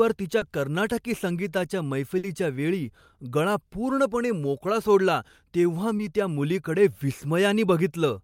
तिच्या कर्नाटकी संगीताच्या मैफलीच्या वेळी गळा पूर्णपणे मोकळा सोडला तेव्हा मी त्या मुलीकडे विस्मयानी बघितलं.